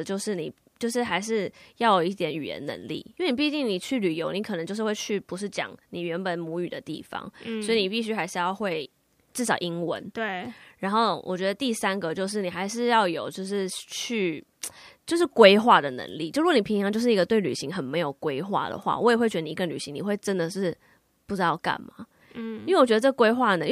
就是你。就是还是要有一点语言能力，因为你毕竟你去旅游，你可能就是会去不是讲你原本母语的地方，所以你必须还是要会至少英文。对，然后我觉得第三个就是你还是要有就是去就是规划的能力。就如果你平常就是一个对旅行很没有规划的话，我也会觉得你一个旅行你会真的是不知道干嘛。嗯，因为我觉得这规划呢，因